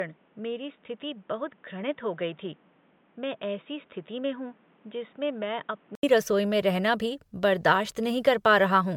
मेरी स्थिति बहुत घृणित हो गई थी। मैं ऐसी स्थिति में हूँ जिसमें मैं अपनी रसोई में रहना भी बर्दाश्त नहीं कर पा रहा हूँ।